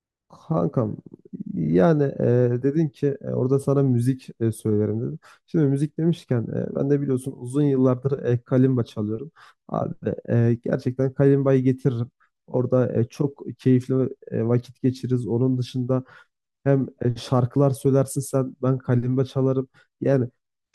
Kankam yani e, dedin ki e, orada sana müzik e, söylerim dedim. Şimdi müzik demişken e, ben de biliyorsun uzun yıllardır e, kalimba çalıyorum. Abi e, gerçekten kalimbayı getiririm. Orada e, çok keyifli e, vakit geçiririz. Onun dışında hem e, şarkılar söylersin sen, ben kalimba çalarım. Yani